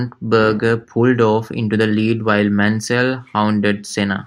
Berger pulled off into the lead while Mansell hounded Senna.